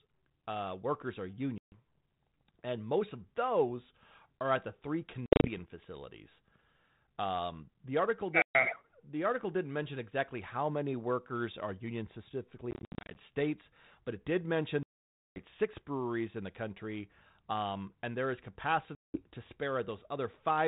uh, workers are union, and most of those are at the three Canadian facilities. Um, the article didn't, uh-huh the article didn't mention exactly how many workers are union specifically in the United States, but it did mention six breweries in the country, um, and there is capacity to spare at those other five